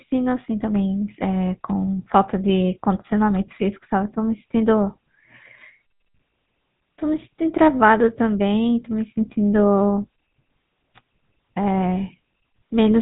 sentindo assim também, é, com falta de condicionamento físico, sabe? Eu tô me sentindo. Tô me sentindo travada também. Tô me sentindo, é, menos